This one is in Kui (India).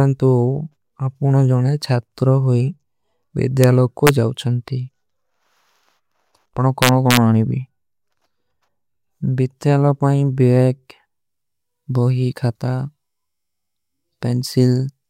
କରାଂତୋ ଆପକୋ ଜନେ ଚାତ୍ରୋ ହୋଈ ଵିଦ୍ଧ୍ଯାଲୋ କୋ ଜାଉଚନ ଥୀ। ପର କଣ କଣ ଆନେବୀ ଵିଦ୍ଧ୍ଯାଲୋ ପାଈଂବେକ, ବହୀ, ଖାତା, ପେଂସିଲ।